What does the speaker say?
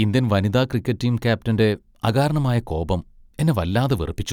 Indian വനിതാ cricket team ക്യാപ്റ്റന്റെ അകാരണമായ കോപം എന്നെ വല്ലാതെ വെറുപ്പിച്ചു .